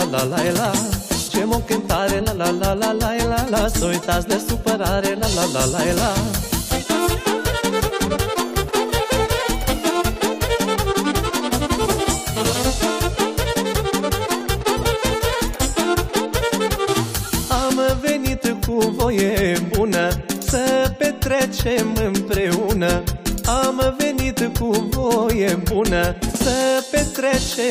la la la facem o cântare La la la la la la la Să uitați de supărare La La la la la la voie bună Să petrecem împreună Am venit cu voie bună Să petrecem